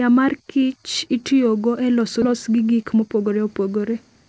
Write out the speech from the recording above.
mar Kich itiyogo e loso molos gi gik mopogore opogore.